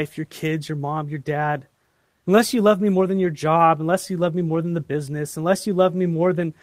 your kids, your mom, your dad, unless you love me more than your job, unless you love me more than the business, unless you love me more than